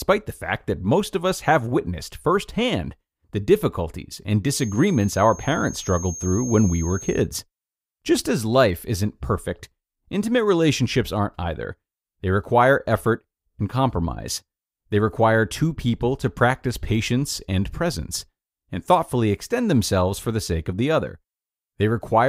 despite the fact that most of us have witnessed firsthand the difficulties and disagreements our parents struggled through when we were kids. Just as life isn't perfect, intimate relationships aren't either, they require effort and compromise. They require two people to practice patience and presence, and thoughtfully extend themselves for the sake of the other. They require